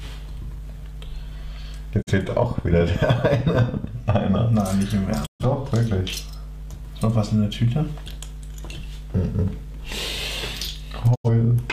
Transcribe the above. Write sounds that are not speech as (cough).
Jetzt fehlt auch wieder der (laughs) eine. Einer. Nein, nicht im Ernst. Doch, wirklich. Ist noch was in der Tüte? Mhm. Heul.